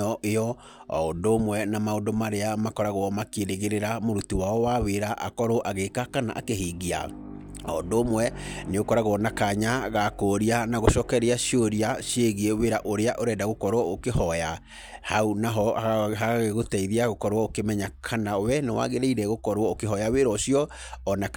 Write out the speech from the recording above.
ĩyo, o ũndũ ũmwe na maũndũ marĩa makoragwo makĩĩrĩgĩrĩra muruti wao wa wĩra akorwo agĩĩka kana akĩhingia. O ũndũ ũmwe, nĩ ũkoragwo na kanya ga kũũria na gũcokeria ciũria ciĩgiĩ wĩra ũrĩa ũrenda gũkorwo ũkĩhoya. Hau naho hagagĩgũteithia gũkorwo ũkĩmenya kana we nĩ wagĩrĩire gũkorwo ũkĩhoya wĩra ũcio, o na